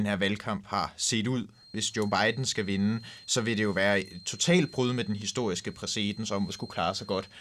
her valgkamp har set ud. Hvis Joe Biden skal vinde, så vil det jo være et totalt brud med den historiske præcedens som skulle klare sig godt